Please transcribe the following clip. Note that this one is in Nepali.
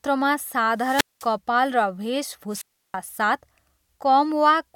पात्रमा साधारण कपाल र वेशभूषाका साथ कम वा